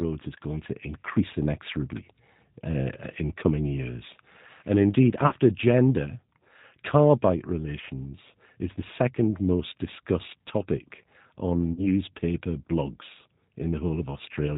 roads is going to increase inexorably uh, in coming years. And indeed, after gender, car bike relations is the second most discussed topic on newspaper blogs in the whole of Australia.